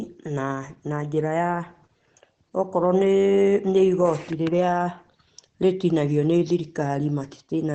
na na njĩra ya okorwo nĩ igotĩ rĩrĩa rĩtinagio nĩ thirikari matitinagio